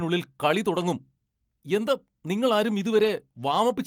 കളി തുടങ്ങും. എന്താ നിങ്ങളാരും ഇതുവരെ വാം അപ്പ്